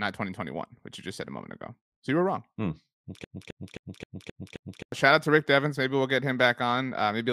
not 2021, which you just said a moment ago. So you were wrong. Hmm. Okay. shout out to Rick Devens. Maybe we'll get him back on. Uh, maybe